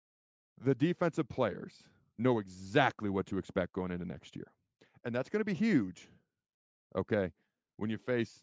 The defensive players know exactly what to expect going into next year. And that's going to be huge. Okay. When you face